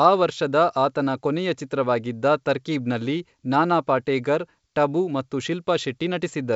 ಆ ವರ್ಷದ ಆತನ ಕೊನೆಯ ಚಿತ್ರವಾಗಿದ್ದ ತರ್ಕೀಬ್ನಲ್ಲಿ ನಾನಾ ಪಾಟೇಕರ್, ಟಬು ಮತ್ತು ಶಿಲ್ಪಾ ಶೆಟ್ಟಿ ನಟಿಸಿದ್ದರು.